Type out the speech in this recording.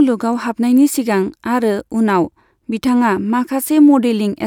मुलुगाव हाबनायनि सिगां आरो उनाव, बिथाङा माखासे मडेलिं